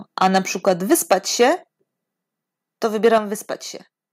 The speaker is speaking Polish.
a na przykład wyspać się, to wybieram wyspać się,